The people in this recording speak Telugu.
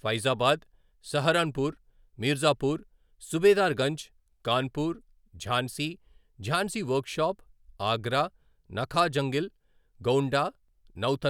Faizabad, Saharanpur, Mirzapur, Subedarganj, Kanpur, Jhansi, Jhansi workshop, Agra, Nakaha Jungle, Gonda, Nautanwa,